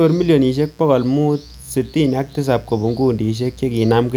millionishek 567 kopun kundishek che kinamgei